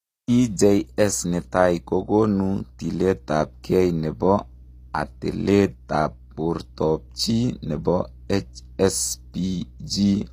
SJS netai kokonuu tileet ap kei nepoo ateleet ap bortoop chii nepo HSPG